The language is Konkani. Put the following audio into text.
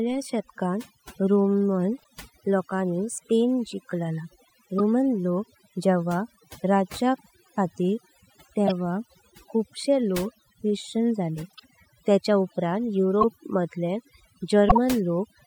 शतकान रोमन लोकांनी स्पेन जिकलला। रोमन लोक जेव्हा राज्य करित तेव्हा खूपसे लोक। ख्रिस्ती झाले त्या चीव उपरां युरोप मध्ये जर्मन लोक।